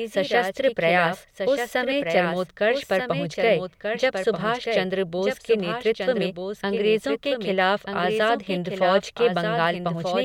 राज के खिलाफ़ सशस्त्र प्रयास उस समय चरमोत्कर्ष पर पहुँच गए जब सुभाष चंद्र बोस के नेतृत्व में अंग्रेज़ों के खिलाफ़ आजाद हिंद फौज